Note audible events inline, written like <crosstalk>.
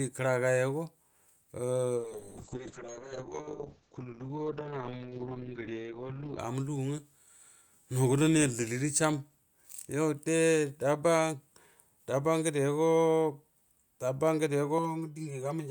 kəraga yogo <hesitation> kuli kara a yogo kulutugo dana au murgo ngəriyaigo amu ingu nga nugud nigel diliru cham yo wute dabba dabba ngədego dabba ngədego dingəgamuja gudo